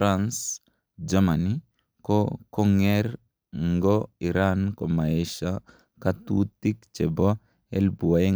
france, Germany, ko konger ngo iran komaesha katutik chepo